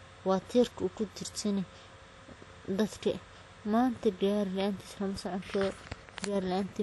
tirka dadka uu kutirsanyahay ,manta gari laantis lamasoconi karo, gari laantis